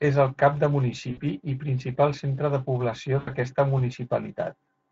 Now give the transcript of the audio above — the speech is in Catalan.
és el cap de municipi i principal centre de població d'aquesta municipalitat.